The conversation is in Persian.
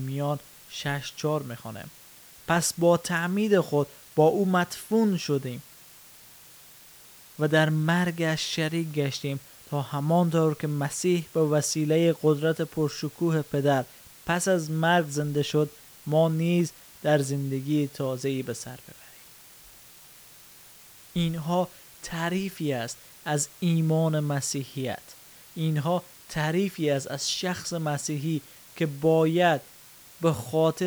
رومیان 64 میخوانم پس با تعمید خود با او مدفون شدیم و در مرگش شریک گشتیم تا همانطور که مسیح به وسیله قدرت پرشکوه پدر پس از مرگ زنده شد ما نیز در زندگی تازه‌ای به سر ببریم اینها تعریفی است از ایمان مسیحیت اینها تعریفی است از شخص مسیحی که باید به خاطر